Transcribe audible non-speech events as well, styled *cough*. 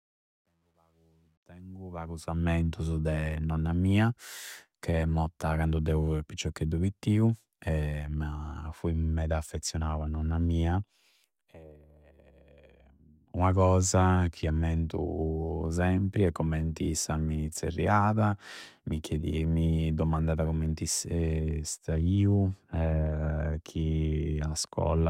*hesitation* tengu pagu, tengu pagusu ammentusu de nonna mia che è motta cadu deu a piccioccheddu pittiu, me fui meda affezionau a nonna mia. *hesitation* Ua cosa chi ammentu sempri è commenti issa mi zerriada, mi chiedia, mi domandada commenti is, istaiu *hesitation* chi a scolla